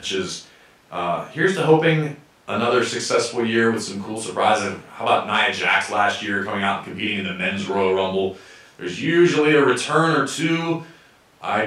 matches. Uh, here's to hoping another successful year with some cool surprises. How about Nia Jax last year coming out and competing in the men's Royal Rumble? There's usually a return or two. I